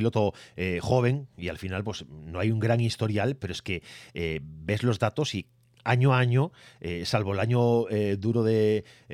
piloto eh, joven y al final pues no hay un gran historial, pero es que eh, ves los datos y año a año, eh, salvo el año eh, duro de